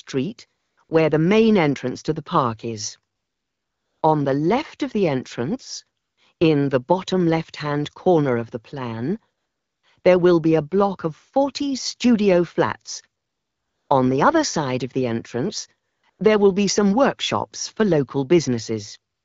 Street, where the main entrance to the park is. On the left of the entrance, in the bottom left-hand corner of the plan, there will be a block of 40 studio flats. On the other side of the entrance, there will be some workshops for local businesses.